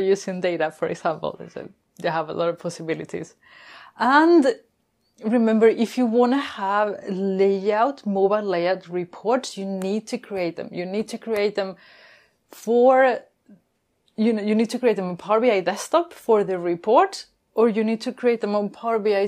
using data, for example. So you have a lot of possibilities. And remember, if you want to have layout, mobile layout reports, you need to create them. You need to create them for you know you need to create them in Power BI desktop for the report or you need to create a more Power BI